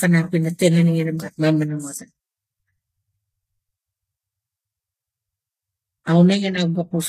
wokanap aunege ina ga kus